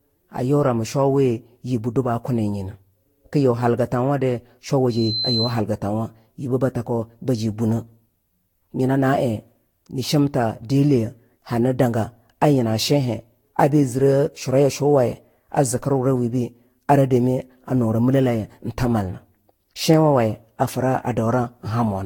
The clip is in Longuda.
Kiyu halgatauwa di shwawa waje ayuwa halgatauwa ibe be takoh baji bunneh, nyina na eing ni shimta deleh yeh hani danga a yina shentena abi zire yashuwaye zikirwurawi bine ara dami a nura milalayi talna, shenwaye fira a daruan hamona